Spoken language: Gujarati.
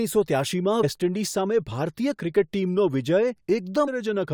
ત્યાશીમાં વેસ્ટ ઈન્ડિઝ સામે ભારતીય ક્રિકેટ ટીમનો વિજય એકદમ આશ્ચર્યજનક